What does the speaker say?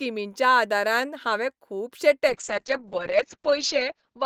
स्किमींच्या आदारान हांवें खुबशें टॅक्साचे बरेच पयशे